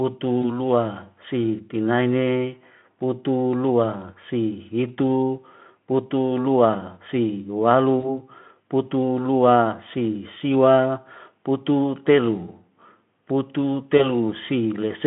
putu lua si tinaene, putu lua si hitu, putu lua si walu, putu lua si siwa, putu telu, putu telu si